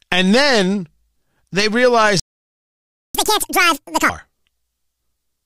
And then they realize they can't drive the car.